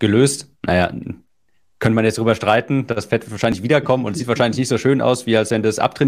gelöst. Naja, könnte man jetzt drüber streiten. Das Fett wird wahrscheinlich wiederkommen und sieht wahrscheinlich nicht so schön aus, wie als wenn du es abtrainiert